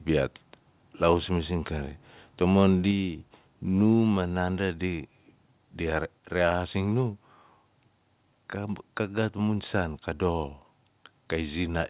piyaat laaus masing kare, tamon ndi- nu ma naandi di rexaazing nu, ka gaat ka gaat mun saan ka doxo kai zi-